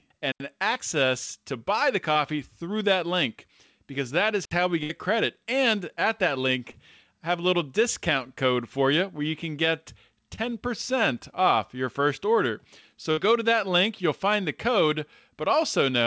and access to buy the coffee through that link because that is how we get credit. And at that link, I have a little discount code for you where you can get – 10% off your first order. So go to that link, you'll find the code, but also